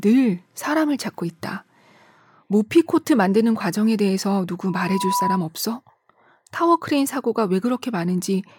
늘 사람을 찾고 있다. 모피 코트 만드는 과정에 대해서 누구 말해줄 사람 없어? 타워 크레인 사고가 왜 그렇게 많은지